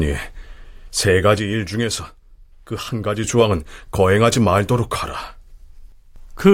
세 가지 일 중에서 그 한 가지 조항은 거행하지 말도록 하라.